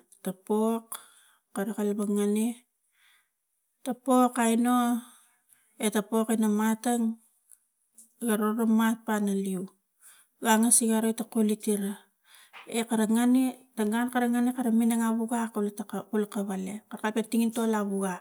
pok kara kalapang ngane ta pok ai nu, eta pok ina matang garo lo mat pana leu la angasik are ta kuluti ra ekara ngane, kara ngane ta gun kara ngane kara minang abuta kuluta kul kavane ta tangintol abua